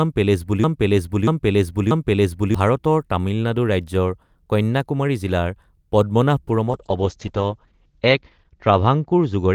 ভাৰতৰ তামিলনাডু ৰাজ্যৰ কন্যাকুমাৰী জিলাৰ পদ্মনাভপুৰমত অৱস্থিত এক ট্ৰাভাংকোৰ যুগৰে